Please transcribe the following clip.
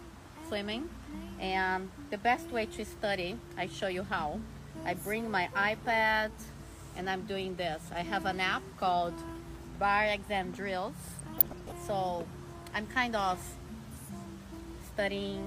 swimming and the best way to study, I show you how. I bring my iPad, and I'm doing this. I have an app called Bar Exam Drills. So I'm kind of studying,